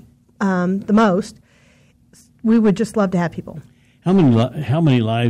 um, the most, we would just love to have people. How many li- how many lives